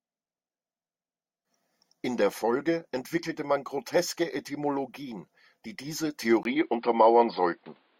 In der Folge entwickelte man groteske Etymologien, die diese Theorie untermauern sollten.